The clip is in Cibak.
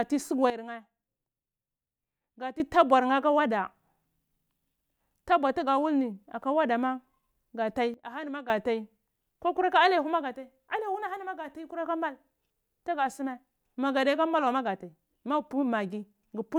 ti sugar mhei ga tr tabur nheh aka auda tabuwa tuga wul ni aka aada maahanima ga tai ko kuraka alehoma ga ar akh oni ahani ma ga ti kurakamal tuga suma ma gadiya ntsita gura soma magu pwu maggi gu gadiya